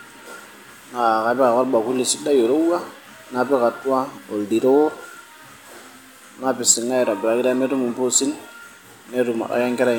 naakapik ake orbakuli sidai oirowua napising'aa aitobiraki pee metum impuusin netum adake ingera